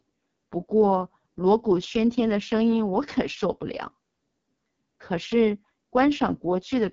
不过锣鼓喧天的声音我可受不了。可是观赏国剧的